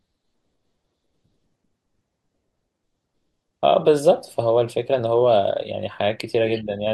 اه بالظبط فهو الفكرة ان هو يعني حاجات كتيرة جدا يعني